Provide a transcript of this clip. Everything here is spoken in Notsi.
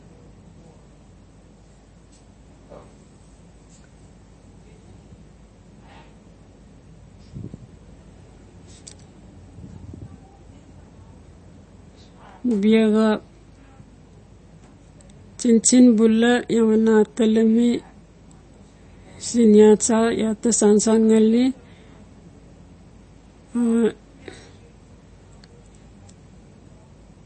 bexa tsintsin bula iaa we na atalami siin iaa tsa iaa ta sansan ngali a.